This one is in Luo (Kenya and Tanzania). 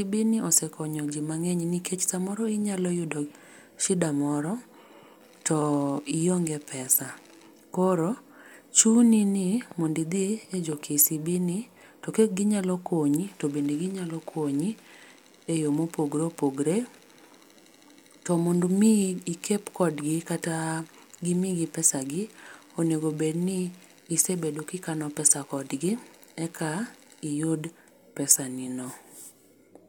ni osekonyo ji mang'eny nikech samoro inyalo yudo sida moro to ionge pesa koro chuni ni mondo idhi e jo KCB ni to ka ginyalo konyi to bende ginyalo konyi eyo mopogore opogore. To mondo mi ikep kodgi kata gimiyi pesagi onego bedni isebedo kikano pesa kodgi eka iyud pesani no